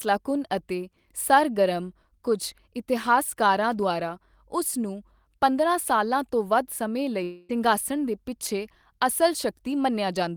ਫੈਸਲਾਕੁੰਨ ਅਤੇ ਸਰਗਰਮ, ਕੁੱਝ ਇਤਿਹਾਸਕਾਰਾਂ ਦੁਆਰਾ ਉਸ ਨੂੰ ਪੰਦਰਾਂ ਸਾਲਾਂ ਤੋਂ ਵੱਧ ਸਮੇਂ ਲਈ ਸਿੰਘਾਸਣ ਦੇ ਪਿੱਛੇ ਅਸਲ ਸ਼ਕਤੀ ਮੰਨਿਆ ਜਾਂਦਾ